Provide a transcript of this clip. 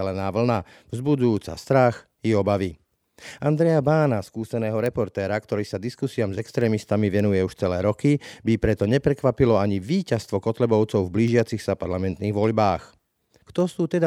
zelená vlna, vzbudujúca strach i obavy. Andrea Bána, skúseného reportéra, ktorý sa diskusiam s extrémistami venuje už celé roky, by preto neprekvapilo ani víťazstvo Kotlebovcov v blížiacich sa parlamentných voľbách. Kto sú teda